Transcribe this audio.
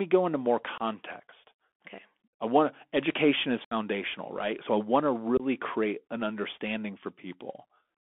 me go into more context. Okay. I want to, education is foundational, right? So I want to really create an understanding for people.